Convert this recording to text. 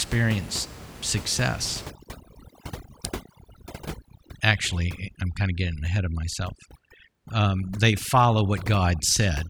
experienced success. Actually, I'm kind of getting ahead of myself. Um, they follow what God said.